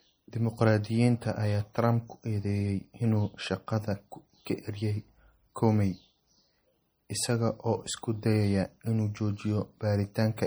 Dimuqraadiyiinta ayaa Trump ku eedeeyay in uu shaqada ka eryay Comey isaga oo isku dayaya in uu joojiyo baaritaanka